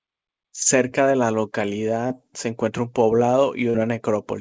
Cerca de la localidad se encuentra un poblado y una necrópolis.